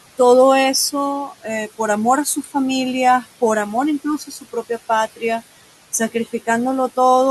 todo eso, eh, por amor a sus familias, por amor incluso a su propia patria, sacrificándolo todo